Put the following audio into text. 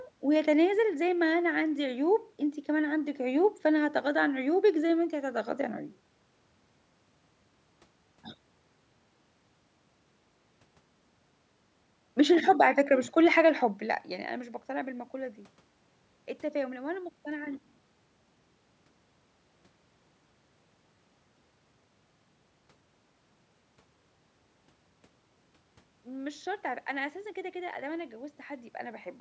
ويتنازل زي ما أنا عندي عيوب أنت كمان عندك عيوب فأنا هتغاضى عن عيوبك زي ما أنت هتتغاضي عن عيوبي مش الحب على فكرة مش كل حاجة الحب لا يعني أنا مش بقتنع بالمقولة دي التفاهم لو أنا مقتنعة مش شرط عارف. أنا أساسا كده كده أدام أنا اتجوزت حد يبقى أنا بحبه